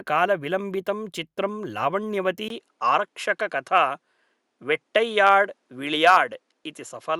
दीर्घकालविलम्बितं चित्रं लावण्यवती आरक्षककथा वेट्टैयाड् विळयाड् इति सफला